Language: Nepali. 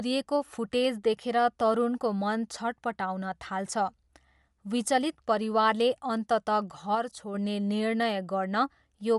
गरिएको फुटेज देखेर तरुणको मन छट्पटाउन थाल्छ, विचलित परिवारले अन्ततः घर छोड्ने निर्णय गर्न यो